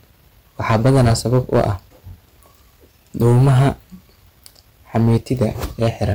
waxaa badanaa sabab u ah dhuumaha xameetida ee xiran.